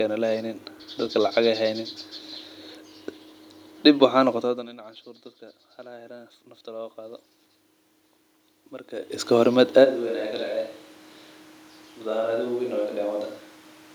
keno ee jirin dadka lacag ee haynin dib waxaa noqote dadka cashur bixinayan in lacagta loga qadho marka iska horimaad aad uweyn aya kadace mudaharadha wawena we kadacen wadanka.